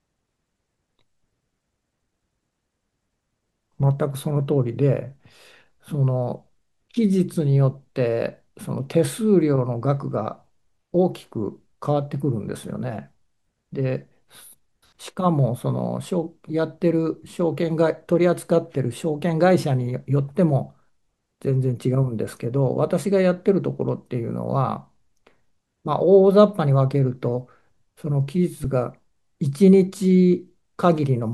全くその通りで、その、期日によって、その手数料の額が大きく変わってくるんですよね。で、しかもその証やってる証券会、取り扱ってる証券会社によっても全然違うんですけど、私がやってるところっていうのは、まあ、大雑把に分けると、その期日が1日限りの